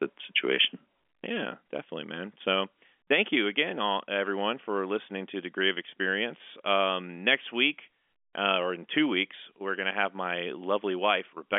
that situation. Yeah, definitely, man. So thank you again, all, everyone, for listening to Degree of Experience. Um, next week, uh, or in two weeks, we're going to have my lovely wife, Rebecca